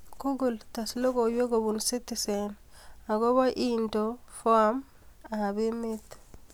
Google tes logoiwek kobun Citizen akobo itonfoab emet